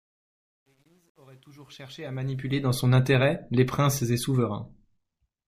L'Église aurait toujours cherché à manipuler dans son intérêt les princes et souverains.